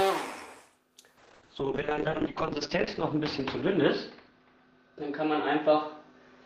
So, wenn dann, dann die Konsistenz noch ein bisschen zu dünn ist, dann kann man einfach